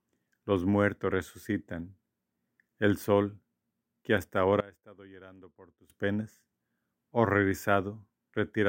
los muertos resucitan, el sol, que hasta ahora ha estado llorando por tus penas, horrorizado, retira